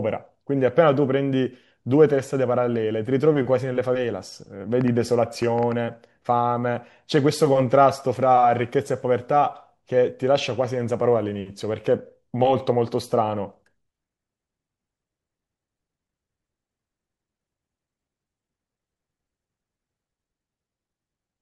Quindi appena tu prendi due o tre strade parallele, ti ritrovi quasi nelle favelas. Eh, Vedi desolazione, fame. C'è questo contrasto fra ricchezza e povertà che ti lascia quasi senza parole all'inizio perché è molto, molto strano.